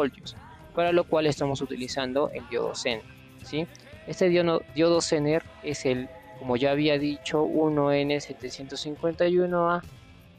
voltios, para lo cual estamos utilizando el diodo Zener. Este diodo, Zener es el, como ya había dicho, 1N751A,